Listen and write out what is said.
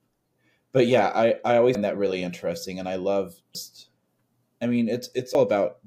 but yeah i i always find that really interesting and i love just i mean it's it's all about